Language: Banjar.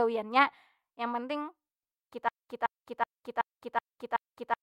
gawiannya, yang penting kita